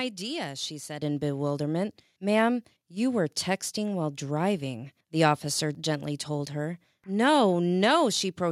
idea, she said in bewilderment. Ma'am, you were texting while driving, the officer gently told her. No, no, she